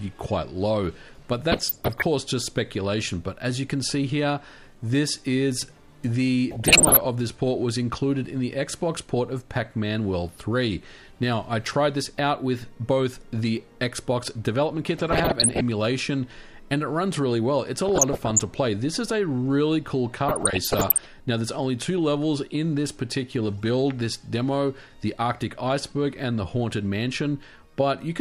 be quite low. But that's, of course, just speculation. But as you can see here, this is the demo of this port was included in the Xbox port of Pac-Man World 3. Now, I tried this out with both the Xbox development kit that I have and emulation, and it runs really well. It's a lot of fun to play. This is a really cool kart racer. Now, there's only two levels in this particular build, this demo, the Arctic Iceberg and the Haunted Mansion, but you can